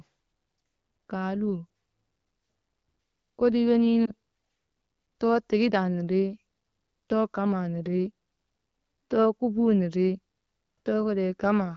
kaalu, kolii weniinu too tigidaa, windi, too kamaa windii, too kubuu nindrii, too kelee kamaa,